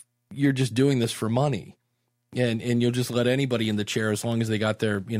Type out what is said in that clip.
you're just doing this for money. And and you'll just let anybody in the chair as long as they got their, you